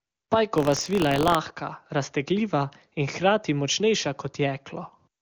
Pajkova svila je lahka, raztegljiva in hkrati močnejša kot jeklo.